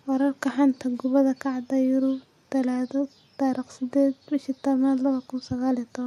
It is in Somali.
Wararka xanta kubada cagta Yurub Talaado 08.10.2019: Solskjaer, Countinho, Dembele, Pulisic, Martinelli